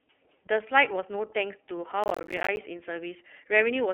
the slide was no thanks to how a in service revenue was